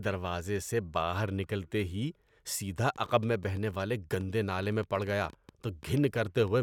دروازے سے باہر نکلتے ہی سیدھا عقب میں بہنے والے گندے نالے میں پڑ گیا تو گھن کرتے ہوئے